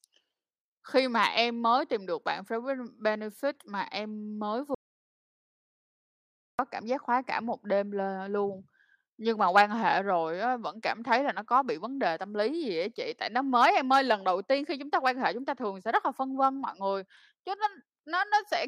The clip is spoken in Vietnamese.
khi mà em mới tìm được bạn Friends with Benefit mà em mới vừa có cảm giác khoái cảm một đêm luôn. Nhưng mà quan hệ rồi á, vẫn cảm thấy là nó có bị vấn đề tâm lý gì á chị, tại nó mới em ơi, lần đầu tiên khi chúng ta quan hệ chúng ta thường sẽ rất là phân vân mọi người. Chứ nó nó nó sẽ,